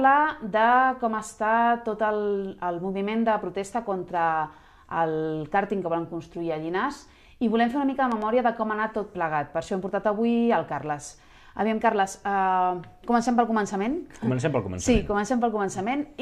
parlar de com està tot el, el moviment de protesta contra el karting que volen construir a Llinars i volem fer una mica de memòria de com ha anat tot plegat. Per això hem portat avui el Carles. Aviam, Carles, uh, comencem pel començament? Comencem pel començament. Sí, comencem pel començament.